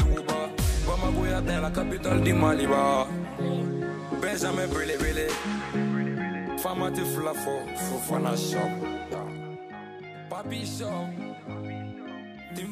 duguba Bamako ya dan la capitale du Mali ba Benjamin belebele Fama tɛ fila fɔ na shop Papi shop Tim